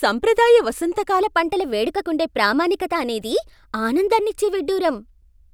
సాంప్రదాయ వసంతకాల పంటల వేడుకకుండే ప్రామాణికత అనేది ఆనందాన్నిచ్చే విడ్డూరం.